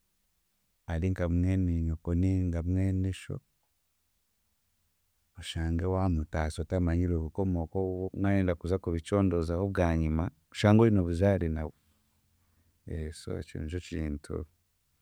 ari nka mwene nyoko ninga mwene sho, oshange waamutaasa otamanyire obukomooko bwo mwayenda kuza kubicondoozaho bwanyima, oshange oine obuzaare nawe so ekyo nikyo kintu,